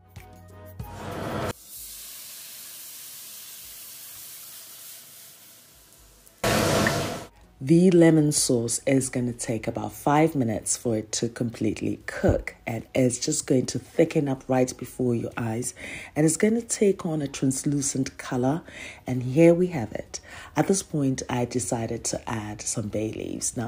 The lemon sauce is going to take about five minutes for it to completely cook and it's just going to thicken up right before your eyes and it's going to take on a translucent color and here we have it. At this point I decided to add some bay leaves. Now